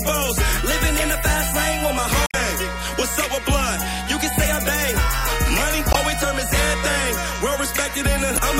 labels. Living in the fast lane with my whole gang. What's up with blood? You can say I bang. Money always determines everything. Well respected in the I'ma